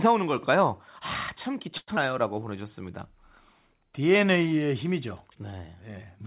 사오는 걸까요? 아, 참 귀찮아요. 라고 보내주셨습니다. DNA의 힘이죠. 네. 예,